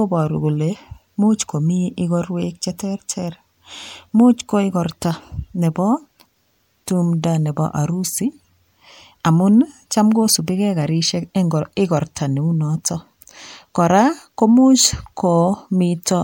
koboru kole muuch komii igorwek cheterter muuch ko igorta nebo tumdo nebo arusi amun Cham kosubikei Karishek eng igorta noto kora ko much komito